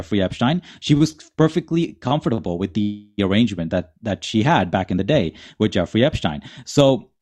Jeffrey Epstein. She was perfectly comfortable with the arrangement that that she had back in the day with Jeffrey Epstein. So